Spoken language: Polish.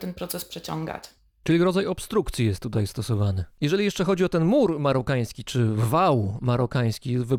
ten proces przeciągać. Czyli rodzaj obstrukcji jest tutaj stosowany. Jeżeli jeszcze chodzi o ten mur marokański, czy wał marokański,